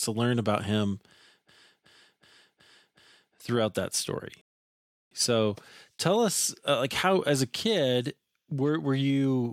to learn about him throughout that story. So tell us, uh, like, how as a kid were were you